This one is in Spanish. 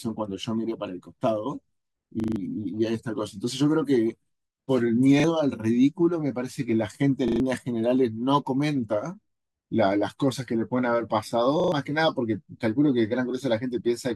cuando yo miré para el costado? y, y- y a esta cosa. Entonces yo creo que por el miedo al ridículo, me parece que la gente en líneas generales no comenta la- las cosas que le pueden haber pasado, más que nada porque calculo que el gran grueso de la gente piensa